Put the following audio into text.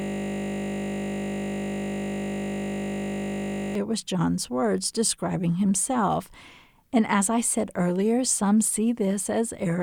ago. it was John's words describing himself. And as I said earlier, some see this as